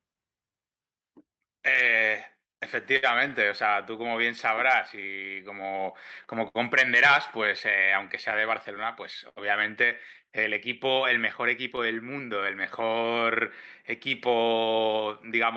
Eh, efectivamente, o sea, tú como bien sabrás y como, como comprenderás, pues eh, aunque sea de Barcelona, pues obviamente el equipo, el mejor equipo del mundo, el mejor equipo, digamos,